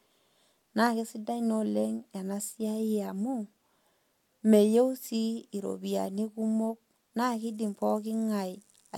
Na kesidai naa oleng enasiai amu, meyieu si iropiyiani kumok, na kidim pooking'ae